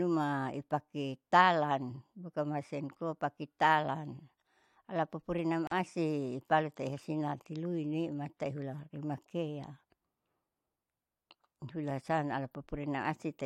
namnuma ipake talan bukan masin koa pake talan, lapupurinam asi ipalute hasinati luite mata ihula imakea hulasan ala pupurina asi te